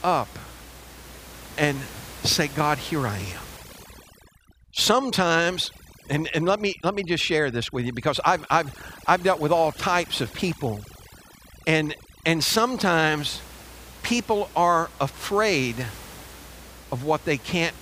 up and say, God, here I am. Sometimes, and, and let, me, let me just share this with you because I've, I've, I've dealt with all types of people, and, and sometimes people are afraid of what they can't